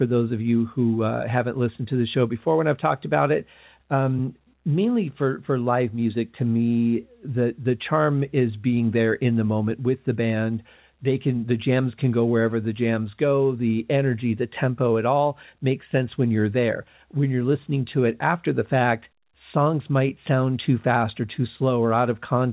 those of you who uh, haven't listened to the show before when I've talked about it, um, mainly for for live music to me the the charm is being there in the moment with the band they can the jams can go wherever the jams go the energy the tempo it all makes sense when you're there when you're listening to it after the fact songs might sound too fast or too slow or out of context